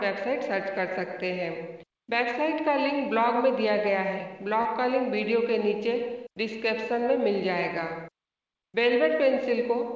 website search कर सकते हैं वेबसाइट का लिंक ब्लॉग में दिया गया है ब्लॉग का लिंक वीडियो के नीचे डिस्क्रिप्शन में मिल जाएगा बेलबेट पेंसिल को